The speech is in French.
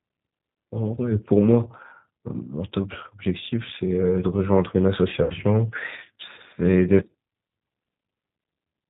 En vrai, pour moi, mon top objectif, c'est euh, de rejoindre une association et d'être